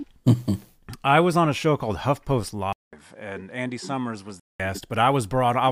I was on a show called HuffPost Live, and Andy Summers was the guest. But I was brought, I